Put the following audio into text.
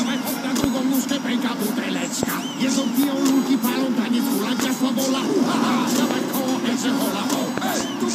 Dawaj hop na drugą nóżkę, pęka buteleczka. Jedzą, piją, luki, palą, taniec, kula, gasła bola. Ha, ha, dawaj koło, hejże hola, ho. Ej, tu